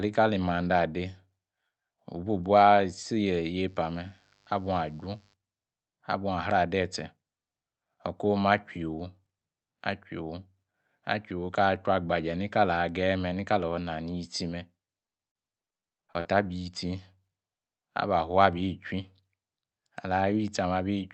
kalikali mande ade wububuawa isi iyepa ame abone aju, abone asre adeise akwu machu-yiwu, achu-yiwu konagbaje nikali wagayeme, nikalor ina nyitsime’ alta beyitsi abafu abi’ chuwi alor wi